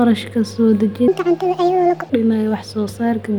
kharashka soo dejinta cuntada iyadoo la kordhinayo wax soo saarka